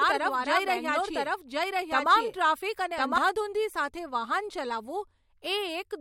Car દ્વારા બેંગ્લોર તરફ જઈ રહ્યા છીએ. તમામ ટ્રાફિક અને અંધાધૂંધી સાથે વાહન ચલાવવું એ એક